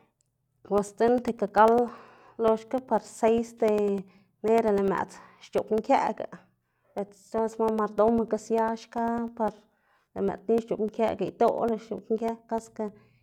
bos dzekna tika gal loxga par seis de enero lëꞌ mëꞌd xc̲h̲oꞌbnkëꞌga, de todos modos mardomaga sia xka par lëꞌ mëꞌdnin xc̲h̲oꞌbnkëꞌga idoꞌ lëꞌ xc̲h̲oꞌbnkëꞌ kaske,